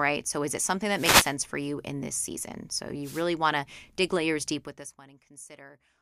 right. So, is it something that makes sense for you in this season? So, you really want to dig layers deep with this one and consider